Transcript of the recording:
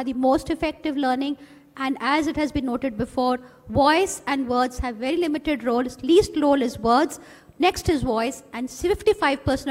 the most effective learning and as it has been noted before, voice and words have very limited roles. Least role is words, next is voice, and 55%